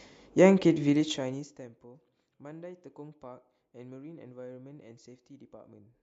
Yan Kit Village Chinese Temple Mandai Tekong Park and Marine Environment and Safety department